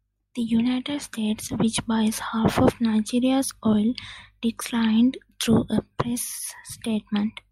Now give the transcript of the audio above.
The United States, which buys half of Nigeria's oil, declined through a press statement.